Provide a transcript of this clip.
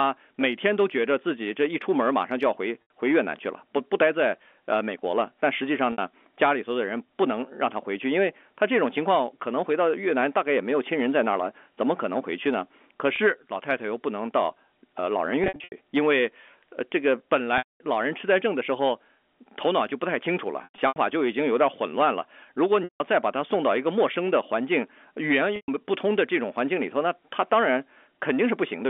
她每天都觉着自己这一出门马上就要回回越南去了，不不待在呃美国了。但实际上呢，家里头的人不能让她回去，因为她这种情况可能回到越南大概也没有亲人在那儿了，怎么可能回去呢？可是老太太又不能到呃老人院去，因为……呃，这个本来老人痴呆症的时候，头脑就不太清楚了，想法就已经有点混乱了。如果你再把他送到一个陌生的环境、语言不通的这种环境里头，那他当然肯定是不行的。